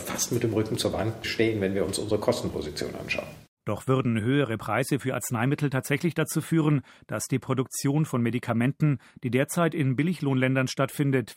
fast mit dem Rücken zur Wand stehen, wenn wir uns unsere Kostenposition anschauen. Doch würden höhere Preise für Arzneimittel tatsächlich dazu führen, dass die Produktion von Medikamenten, die derzeit in Billiglohnländern stattfindet,